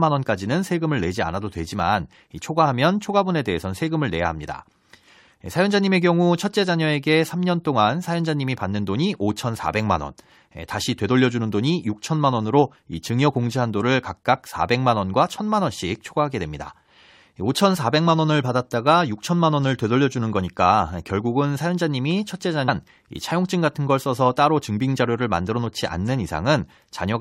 원까지는 세금을 내지 않아도 되지만 초과하면 초과분에 대해선 세금을 내야 합니다. 예, 사연자님의 경우 첫째 자녀에게 3년 동안 사연자님이 받는 돈이 5,400만 원, 예, 다시 되돌려주는 돈이 6천만 원으로 이 증여 공제 한도를 각각 400만 원과 1 0 0 0만 원씩 초과하게 됩니다. 5,400만 원을 받았다가 6 0 0 0만 원을 되돌려주는 거니까 결국은 사연자님이 첫째 자녀에게 이 차용증 같은 걸 써서 따로 증빙 자료를 만들어 놓지 않는 이상은 자녀가